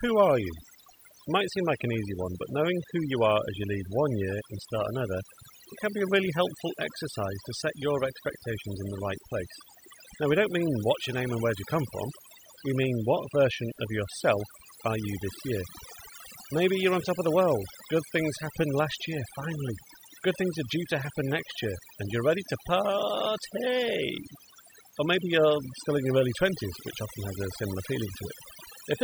Who are you? It might seem like an easy one, but knowing who you are as you leave one year and start another, it can be a really helpful exercise to set your expectations in the right place. Now, we don't mean what's your name and where'd you come from, we mean what version of yourself are you this year? Maybe you're on top of the world. Good things happened last year, finally. Good things are due to happen next year, and you're ready to party. Or maybe you're still in your early 20s, which often has a similar feeling to it. If